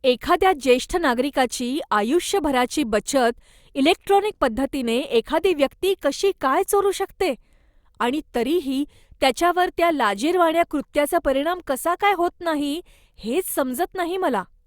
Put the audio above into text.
एखाद्या ज्येष्ठ नागरिकाची आयुष्यभराची बचत इलेक्ट्रॉनिक पद्धतीने एखादी व्यक्ती कशी काय चोरू शकते आणि तरीही त्याच्यावर त्या लाजिरवाण्या कृत्याचा परिणाम कसा काय होत नाही हेच समजत नाही मला.